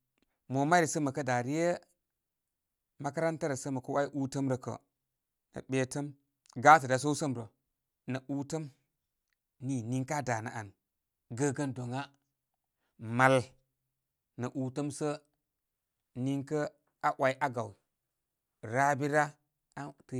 mo mari sə mə'kə' da' re makaranta rə sə mə kə 'way rə kə' nə ɓetəm gatə da' səw səm rə. Nə' utəm, ni niŋkə aa dabarnə an, gəgən doŋa. Mal, nə' ūtəm sə niŋkə aa 'wayaa gaw rabira. Antɨ